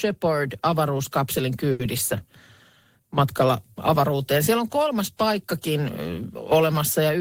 Shepard avaruuskapselin kyydissä matkalla avaruuteen. Siellä on kolmas paikkakin olemassa ja